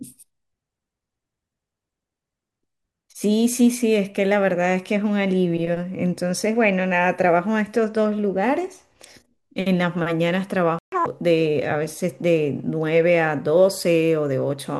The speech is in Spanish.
Sí, sí, sí, es que la verdad es que es un alivio. Entonces, bueno, nada, trabajo en estos dos lugares. En las mañanas trabajo de a veces de 9 a 12 o de 8 a